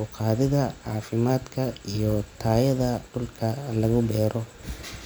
u qaadidda caafimaadka iyo tayada dhulka lagu beero.